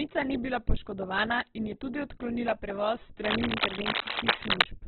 Voznica ni bila poškodovana in je tudi odklonila prevoz s strani intervencijskih služb.